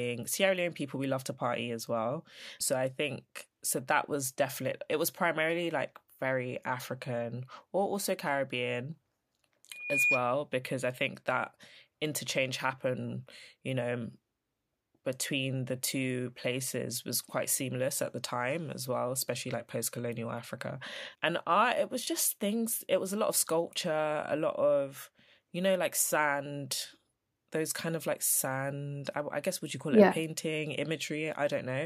Sierra Leone people, we love to party as well. So I think, so that was definitely, it was primarily like very African or also Caribbean as well, because I think that interchange happened, you know, between the two places was quite seamless at the time as well, especially like post colonial Africa. And art, it was just things, it was a lot of sculpture, a lot of, you know, like sand, those kind of like sand, I, I guess, would you call it yeah. painting, imagery? I don't know.